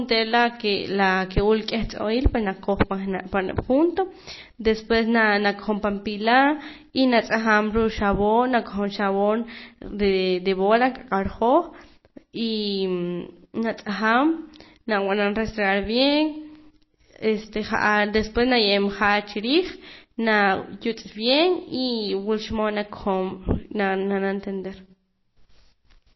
onteera la ke la ke wula k'eh tz'oo'il pues nakoj pan la junto después naa nakojom pan piila y natz'ajam ruu' xab'oon na kojom xab'oon dee de bola qaq'ar hoj y natz'ajam nab'anam restregar bien este ja'ar depués naye'em ja'ar chiriij nayutz' bien y wulch mood naa nakojom na nanam tender